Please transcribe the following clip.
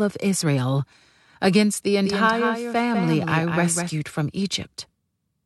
of Israel, against the entire family I rescued from Egypt.